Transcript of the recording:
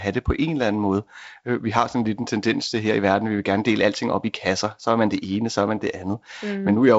have det på en eller anden måde. Øh, vi har sådan lidt en tendens til her i verden, vi vil gerne dele alting op i kasser. Så er man det ene, så er man det andet. Mm. Men nu er jeg jo